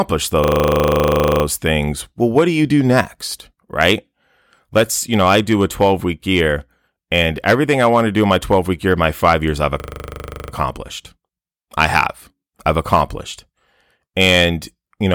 accomplish those things, well, what do you do next, right? Let's, you know, I do a 12 week year, and everything I want to do in my 12 week year, my five years, I've accomplished. I have. I've accomplished. And, you know,